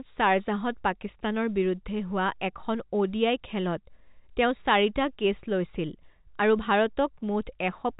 শ্বাৰজাহত পাকিস্তানৰ বিৰুদ্ধে হোৱা এখন অ'ডিআই খেলত তেওঁ চাৰিটা কেচ লৈছিল আৰু ভাৰতক মুঠ এশ